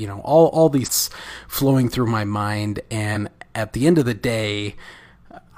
you know, all, all these thoughts flowing through my mind. And at the end of the day,